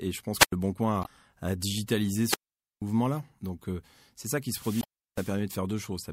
Et je pense le Bon Coin a, digitalisé mouvement-là. Donc euh, c'est ça qui de faire deux choses. Ça